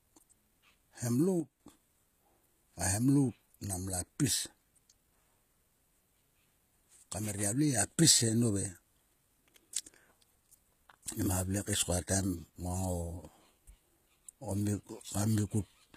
hemlout. Hemlout. hemlout nam la pis. kam gia vle gia pis e nove. Nama vle keis ko taim mo. ka mi kut